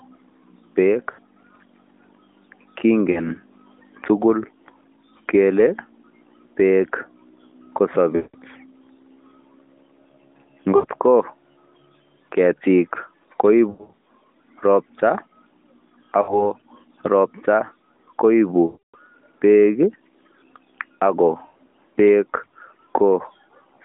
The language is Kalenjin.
beek. Kingen tugul kele beek ko sobet. Ngoko ketik koipu ropta ropta koipu beek ako beek ko